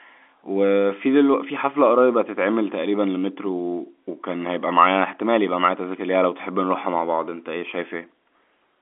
وفي دلو... في حفلة قريبة هتتعمل تقريبا لمترو و... وكان هيبقى معايا احتمال يبقى معايا تذاكر ليها لو تحب نروحها مع بعض انت ايه شايف ايه